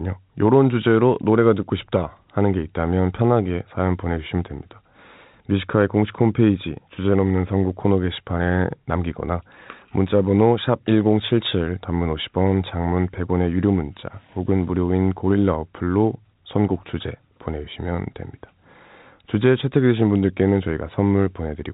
요런 주제로 노래가 듣고 싶다 하는 게 있다면 편하게 사연 보내주시면 됩니다. 뮤지카의 공식 홈페이지 주제넘는 선곡 코너 게시판에 남기거나 문자번호 샵 1077 단문 50원 장문 100원의 유료 문자 혹은 무료인 고릴라 어플로 선곡 주제 보내주시면 됩니다. 주제 채택되신 분들께는 저희가 선물 보내드리고